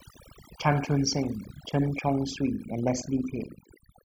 Chan Chun Sing Chen Chong Swee and Leslie Tay